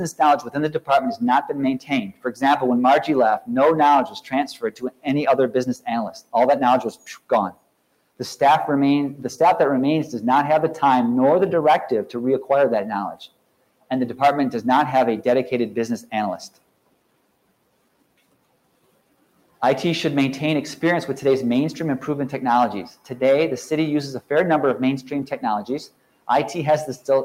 knowledge within the department has not been maintained. For example, when Margie left, no knowledge was transferred to any other business analyst. All that knowledge was gone. The staff, remain, the staff that remains does not have the time nor the directive to reacquire that knowledge, and the department does not have a dedicated business analyst. IT should maintain experience with today's mainstream and proven technologies. Today, the city uses a fair number of mainstream technologies. IT has the still,